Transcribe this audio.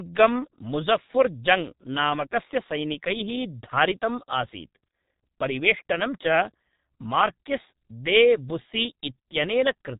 दुर्गं मुज़फ़्फ़र् जङ्ग् नामकस्य सैनिकैः धारितम् आसीत्, परिवेष्टनं च मार्किस् दे बुस्सी इत्यनेन कृतम्।